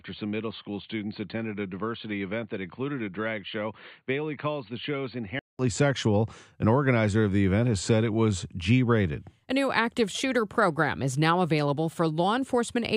after some middle school students attended a diversity event that included a drag show. Bailey calls the shows inherently sexual. An organizer of the event has said it was G rated. A new active shooter program is now available for law enforcement